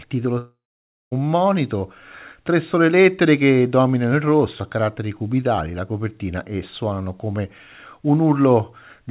il titolo un monito, tre sole lettere che dominano il rosso a caratteri cubitali, la copertina e suonano come un urlo